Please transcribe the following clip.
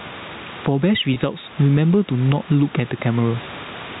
for best results remember to not look at the camera